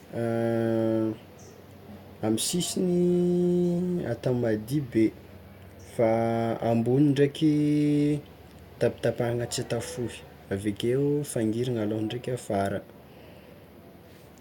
Amy sisiny atao madio be, fa ambony ndraiky tapitapahana tsy atao fohy avekeo fangiriny alôh ndraiky afara.